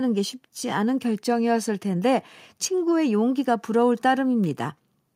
게 쉽지 않은 결정이었을 텐데 친구의 용기가 부러울 따름입니다.